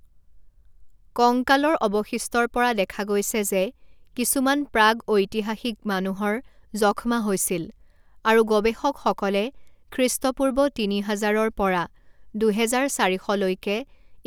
কংকালৰ অৱশিষ্টৰ পৰা দেখা গৈছে যে কিছুমান প্ৰাগঐতিহাসিক মানুহৰ যক্ষ্মা হৈছিল, আৰু গৱেষকসকলে খ্ৰীষ্টপূৰ্ব তিনি হাজাৰৰ পৰা দুহেজাৰ চাৰি শ লৈকে